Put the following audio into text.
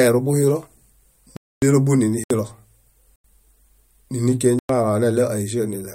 daeworubuhilo, eleɭelo buni nihilo nindiken eñalala neɭew áija niɭew.